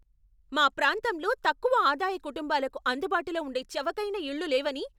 మా ప్రాంతంలో తక్కువ ఆదాయ కుటుంబాలకు అందుబాటులో ఉండే చవకైన ఇళ్ళు లేవని